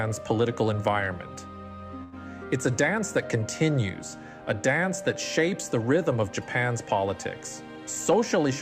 political environment. It's a dance that continues, a dance that shapes the rhythm of Japan's politics. Social issues